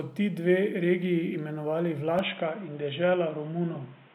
ti dve regiji imenovali Vlaška in dežela Romunov.